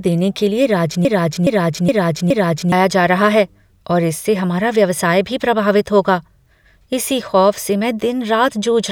देने के लिए राजनीति मिलाया जा रहा है और इससे हमारा व्यवसाय भी प्रभावित होगा। इसी ख़ौफ़ से मैं दिन रात जूझ